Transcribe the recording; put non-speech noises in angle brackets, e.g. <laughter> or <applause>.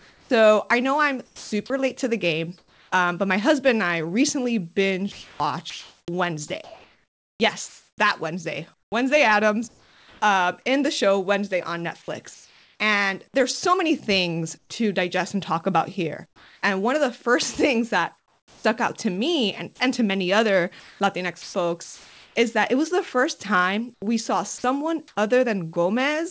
So I know I'm super late to the game, um, but my husband and I recently binge watched Wednesday. Yes, that Wednesday, Wednesday Addams, uh, in the show Wednesday on Netflix. And there's so many things to digest and talk about here. And one of the <laughs> first things that stuck out to me and, and to many other Latinx folks is that it was the first time we saw someone other than Gomez